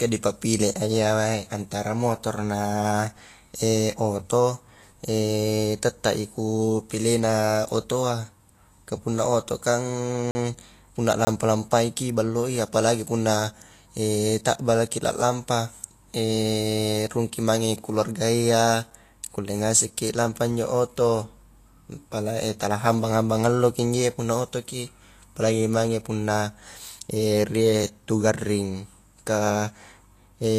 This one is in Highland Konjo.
dipappile iya antara motor na oto, tetta i kupilena otoa, ka punna oto kang, punna lampa-lampaiki balloi, apalagi punna takbalaki la lampa, rungki mange keluarga iya, kulle ngasekki lampa njo oto, apala tala hambang-hambang alloki injo iya, punna otoki, apalagi mange punna, rie tu garring ka,